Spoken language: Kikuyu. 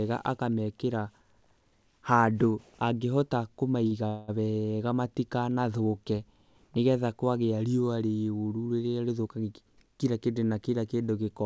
wega akamekĩra handũ angĩhota kũmaiga wega matikanathũke, nĩgetha kwagĩa riũa rĩũru rĩrĩa rĩthũkagia kira kĩndũ na kira kĩndũ